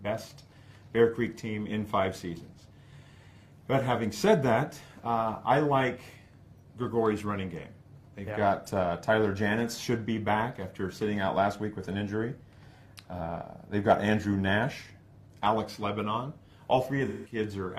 best Bear Creek team in five seasons. But having said that, uh, I like Gregori's running game. They've yeah. got uh, Tyler Janitz should be back after sitting out last week with an injury. Uh, they've got Andrew Nash, Alex Lebanon all three of kids are